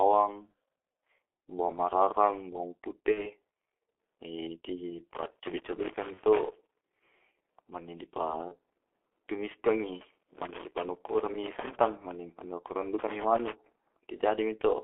bawang, bawang mararang, bawang puteh, e dipaccobe cobekammi to, mani dipa tumiskan mi mani diparukkukanni santang, mani dianungkukanni manu. jadi mi tu